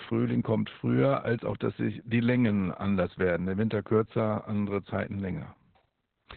Frühling kommt früher, als auch, dass sich die Längen anders werden. Der Winter kürzer, andere Zeiten länger.